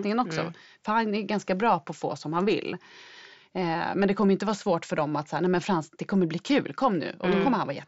mm, också. Mm. För han är ganska bra på att få som han vill. Eh, men det kommer inte vara svårt för dem att säga, nej men Frans det kommer bli kul, kom nu. Och mm. då kommer han vara